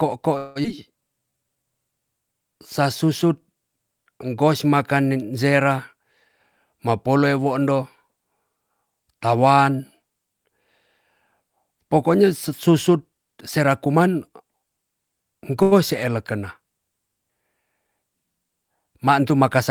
seko'ko yai sa susut enkos makanen sera mapole woendo tawan pokonya se susut sera kuman enkos se elekena. maan tu makasa